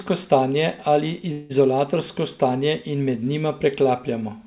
stanje ali izolatorsko stanje in med njima preklapljamo.